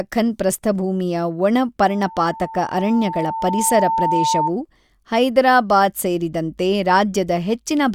ದಖನ್ ಪ್ರಸ್ಥಭೂಮಿಯ ಒಣ ಪರ್ಣಪಾತಕ ಅರಣ್ಯಗಳ ಪರಿಸರ ಪ್ರದೇಶವು ಹೈದರಾಬಾದ್ ಸೇರಿದಂತೆ ರಾಜ್ಯದ ಹೆಚ್ಚಿನ